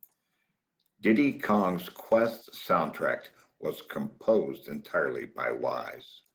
"Diddy's Kong Quest"s soundtrack was composed entirely by Wise.